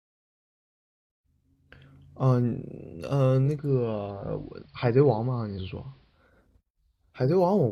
嗯呃，那个我海贼王嘛，你是说海贼王我